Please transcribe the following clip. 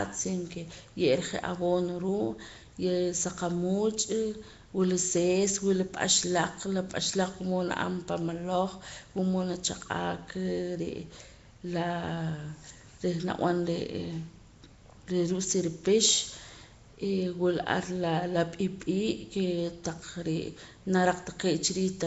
sin ke ye'ra je' abono ruu' ya sa qamuuch' wula sees wula p'axlaq la p'axlaq wula mood nab'an pan maloj wula mood nachaq'aa ka re'ee laa reh nab'an re'ee reh ruu' si ripix eh wula ar la p'i'p'ii' ke naraq taqee' chiriij